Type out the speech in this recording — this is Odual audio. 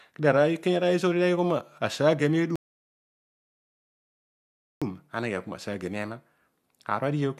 Kedio aroiy ikenya arooy ezoor ighol asaiygene edum aneghe aysan masaigeme ema, aar obho adighi õ